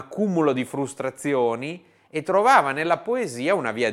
accumulo di frustrazioni e trovava nella poesia una via di